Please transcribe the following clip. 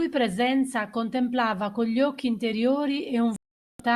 presenza contemplava con gli occhi interiori e un